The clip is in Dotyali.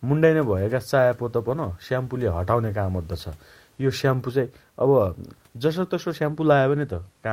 मुन्टाइना भया चाया पोतो पन स्याम्पुले हटाउने काम अद्दोछ । यो स्याम्पु चाइ अब जसोतसो स्याम्पु लाय भनेत